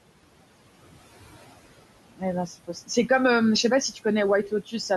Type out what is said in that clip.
Ouais, non, c'est possible. C'est comme, euh, je sais pas si tu connais White Lotus, ça